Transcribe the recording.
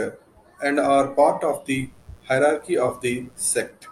and are part of the hierarchy of the sect.